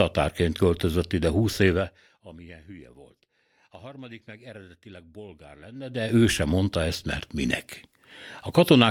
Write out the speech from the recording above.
tatárként költözött ide húsz éve, amilyen hülye volt. A harmadik meg eredetileg bolgár lenne, de ő sem mondta ezt, mert minek. A katonák